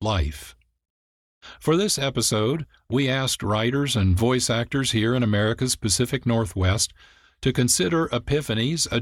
life. For this episode, we asked writers and voice actors here in America's Pacific Northwest to consider epiphanies